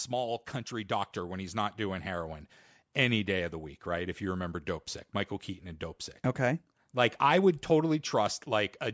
small country doctor, when he's not doing heroin, any day of the week, right? If you remember Dopesick, Michael Keaton and Dopesick. Okay. Like I would totally trust like a